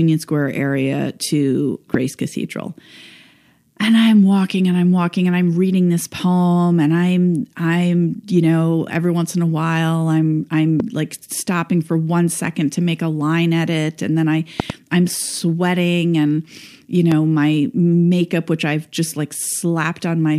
Union Square area to Grace Cathedral and i'm walking and i'm walking and i'm reading this poem and i'm i'm you know every once in a while i'm i'm like stopping for 1 second to make a line edit and then i i'm sweating and you know my makeup which i've just like slapped on my